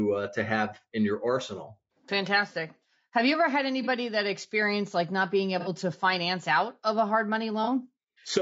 uh, to have in your arsenal. Fantastic. Have you ever had anybody that experienced like not being able to finance out of a hard money loan? So,